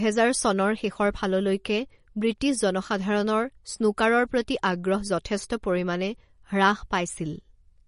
দুহেজাৰ চনৰ শেষৰ ফাললৈকে ব্ৰিটিছ জনসাধাৰণৰ স্নুকাৰৰ প্ৰতি আগ্ৰহ যথেষ্ট পৰিমাণে হ্ৰাস পাইছিল।